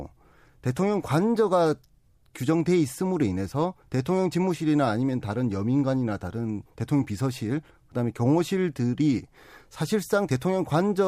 대통령 관저가 규정돼 있음으로 인해서 대통령 집무실이나 아니면 다른 여민관이나 다른 대통령 비서실 그다음에 경호실들이 사실상 대통령 관저